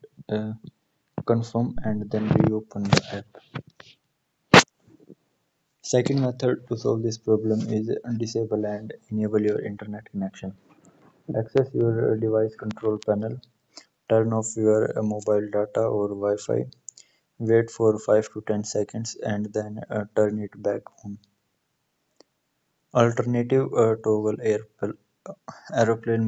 uh, confirm and then reopen the app second method to solve this problem is disable and enable your internet connection access your device control panel turn off your mobile data or Wi-Fi wait for 5 to 10 seconds and then uh, turn it back on alternative uh, toggle airplane